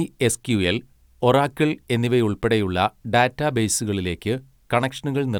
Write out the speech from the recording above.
MySQL, Oracle എന്നിവയുൾപ്പെടെയുള്ള ഡാറ്റാബേസുകളിലേക്ക് കണക്ഷനുകൾ